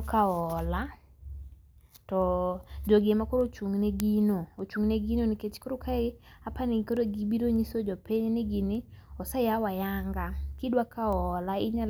kao ola to jogi ema koro ochung'ne gino ochung'ne gino nikech koro kae apani gibiro nyiso jopiny ni gini oseyau ayanga, kidwa kao ola